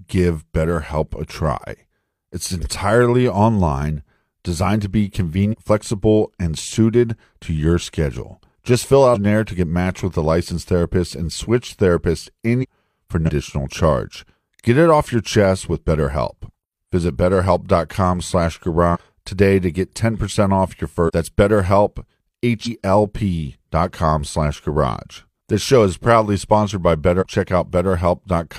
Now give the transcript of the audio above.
give BetterHelp a try. It's entirely online, designed to be convenient, flexible, and suited to your schedule. Just fill out questionnaire to get matched with a licensed therapist and switch therapists for no additional charge. Get it off your chest with BetterHelp. Visit betterhelp.com/garage today to get 10% off your first That's BetterHelp, H-E-L-P dot com slash garage. This show is proudly sponsored by BetterHelp. Check out betterhelp.com